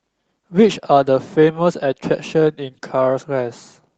which are the famous attractions in Caracas